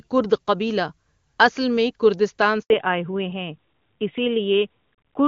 کرد قبیله اصل میں کردستان سے آئے هوئے هیں اسی لئے